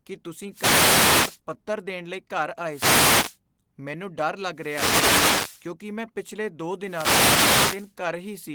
ਕੀ ਤੁਸੀਂ ਕੱਲ੍ਹ ਤਿੰਨ ਵਾਰ ਪੱਤਰ ਦੇਣ ਲਈ ਘਰ ਆਏ ਸੀ, ਮੈਨੂੰ ਡਰ ਲੱਗ ਰਿਹਾ ਹੈ, ਕਿਉਂਕਿ ਮੈਂ ਪਿਛਲੇ ਦੋ ਦਿਨਾਂ ਤੋਂ ਸਾਰਾ ਦਿਨ ਘਰ ਹੀ ਸੀ